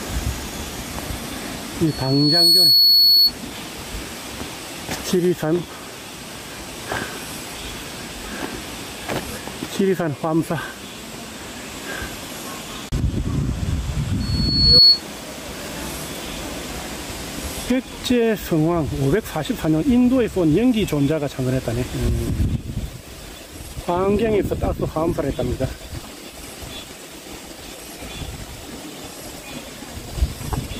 이 방장전에 지리산 지리산 화사 백제 성왕 544년 인도에서 온 연기 존자가 창건했다네. 음. 안경에서 따서 화엄사를 했답니다.